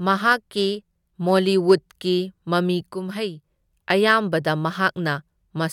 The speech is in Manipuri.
ꯃꯍꯥꯛꯀꯤ ꯃꯣꯂꯤꯋꯨꯗꯀꯤ ꯃꯃꯤꯀꯨꯝꯍꯩ ꯑꯌꯥꯝꯕꯗ ꯃꯍꯥꯛꯅ